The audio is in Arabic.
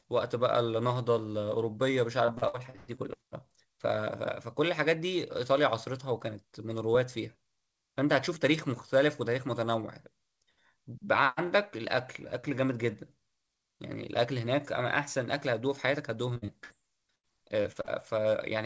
وقت بقى النهضه الاوروبيه مش عارف بقى والحاجات دي كلها ف... ف- فكل الحاجات دي ايطاليا عصرتها وكانت من الرواد فيها فانت هتشوف تاريخ مختلف وتاريخ متنوع بقى عندك الاكل الاكل جامد جدا يعني الاكل هناك انا احسن اكل هتدوقه في حياتك هتدوقه هناك آه، ف... ف يعني